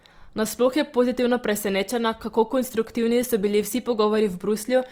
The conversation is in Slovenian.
Nasploh je pozitivno presenečena, kako konstruktivni so bili vsi pogovori v Bruslju,